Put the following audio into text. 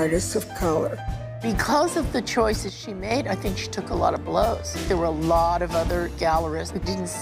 artists of color. Because of the choices she made, I think she took a lot of blows. There were a lot of other gallerists who didn't